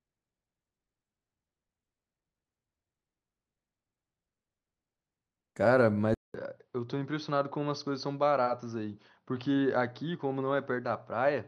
Cara, mas é- eu tô impressionado como as coisas são baratas aí. Porque aqui, como não é perto da praia,